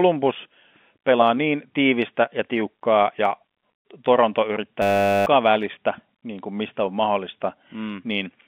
Kolumbus – pelaa niin tiivistä ja tiukkaa ja Toronto yrittää joka välistä, niin kuin mistä on mahdollista, mm. niin